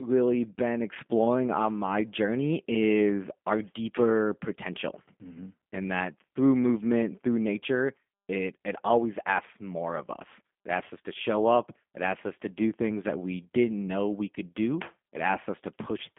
really been exploring on my journey is our deeper potential, mm-hmm. and that through movement, through nature, it it always asks more of us. It asks us to show up. It asks us to do things that we didn't know we could do. It asks us to push through